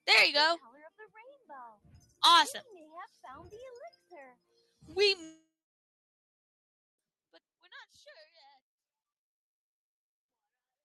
There you go. Awesome. We may have found the elixir. We but we're not sure yet. We got